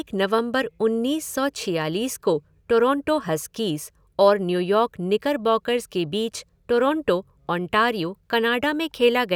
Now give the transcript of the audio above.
नवंबर उन्नीस सौ छियालीस को टोरंटो हस्कीज़ और न्यूयॉर्क निकरबॉकर्स के बीच टोरंटो, ओंटारियो, कनाडा में खेला